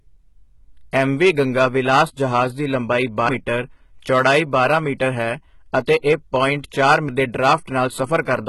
MV Ganga Vilas ਜਹਾਜ਼ ਦੀ ਲੰਬਾਈ ਬਾਰਹ ਮੀਟਰ, ਚੌੜਾਈ ਬਾਰਾਂ ਮੀਟਰ ਹੈ ਅਤੇ ਇੱਕ ਪੋਇੰਟ ਚਾਰ ਦੇ ਡਰਾਫਟ ਨਾਲ ਸਫ਼ਰ ਕਰਦਾ